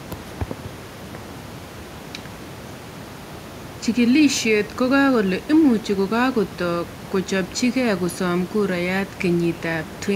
Chechigilisie kokale imuch kakotoo kuchopchige kosom kurayat kenyit ab